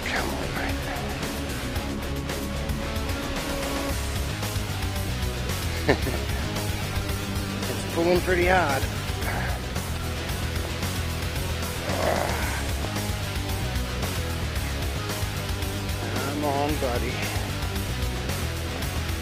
Come on, mate. it's pulling pretty hard. Come on, buddy.